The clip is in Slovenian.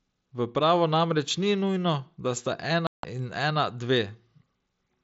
V pravu namreč ni nujno, da sta ena in ena dve.